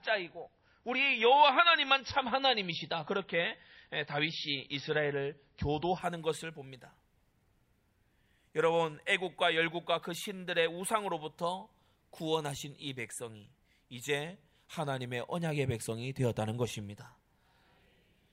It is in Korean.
가짜이고 우리 여호와 하나님만 참 하나님이시다. 그렇게 예, 다윗이 이스라엘을 교도하는 것을 봅니다. 여러분 애국과 열국과 그 신들의 우상으로부터 구원하신 이 백성이 이제 하나님의 언약의 백성이 되었다는 것입니다.